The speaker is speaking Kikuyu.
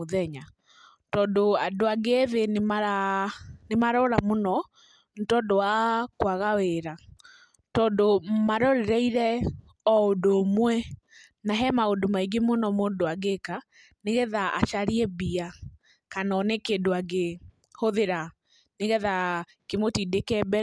mũthenya. Tondũ andũ angĩ ethĩ nĩmarora mũno nĩ tondũ wa kwaga wĩra tondũ marorereirie o ũndũ ũmwe na he maũndũ maingĩ mũno mũndũ angĩka, nĩgetha acarie mbia kana one kĩndũ angĩhũthĩra, nĩgetha kĩmutindĩke mbere